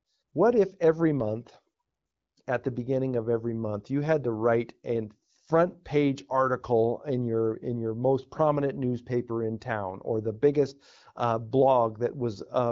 What if every month, at the beginning of every month, you had to write a front page article in your in your most prominent newspaper in town or the biggest uh, blog that was uh,